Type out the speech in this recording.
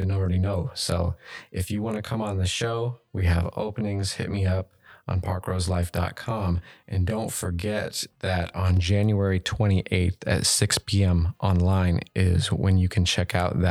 didn't already know. So, if you want to come on the show, we have openings. Hit me up on parkroselife.com. And don't forget that on January 28th at 6 p.m. online is when you can check out